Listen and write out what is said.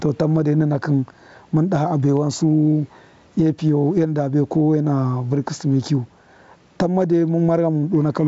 tamma dai a bewan su epṫyo ena da bai kowaina vṫrkṫ sṫmayu tamma dai mun mar ghamwun don naka